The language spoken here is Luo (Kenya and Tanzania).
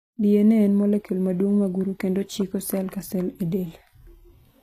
DNA' en 'molecule' maduong' ma guro kendo chiko sel ka sel e del